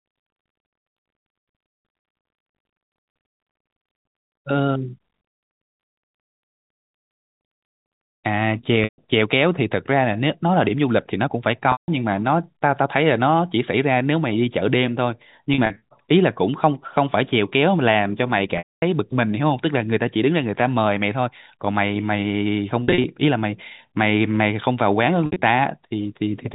Ờ, À chèo chèo kéo thì thật ra là nếu nó là điểm du lịch thì nó cũng phải có nhưng mà nó ta ta thấy là nó chỉ xảy ra nếu mày đi chợ đêm thôi. Nhưng mà ý là cũng không không phải chèo kéo mà làm cho mày cảm thấy bực mình hiểu không? Tức là người ta chỉ đứng ra người ta mời mày thôi, còn mày mày không đi, ý là mày mày mày không vào quán của người ta thì thì thì, thì